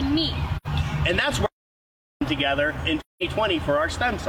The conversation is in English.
and meet. And that's where together in 2020 for our STEM